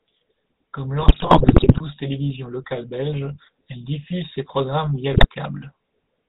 Comme l’ensemble des douze télévisions locales belges, elle diffuse ses programmes via le câble.